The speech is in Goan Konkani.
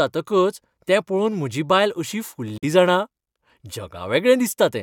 जातकच तें पळोवन म्हजी बायल अशी फुल्ली जाणा. जगावेगळें दिसता तें!